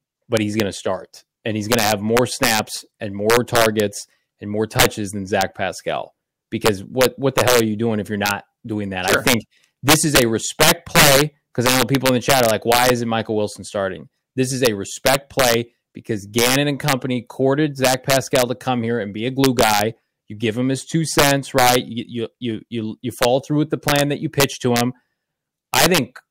but he's going to start and he's going to have more snaps and more targets and more touches than Zach Pascal. Because what what the hell are you doing if you're not doing that? Sure. I think this is a respect play because I know people in the chat are like, why isn't Michael Wilson starting? This is a respect play because Gannon and company courted Zach Pascal to come here and be a glue guy. You give him his two cents, right? You you you you, you follow through with the plan that you pitch to him. I think